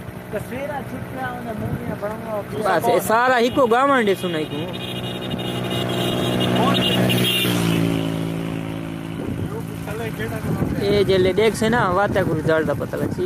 बस सारा हिकु ॻावण ॾिसूं न हिकु ए जेले देख से ना वाता को रिजल्ट पता लग सी